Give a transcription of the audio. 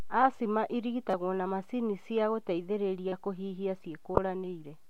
Acima irigitagwo na macini cia gũteithĩrĩria kũhihia ciĩkũranĩire